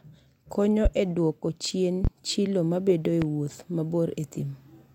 konyo e dwoko chien chilo mabedoe e wuoth mabor e thim.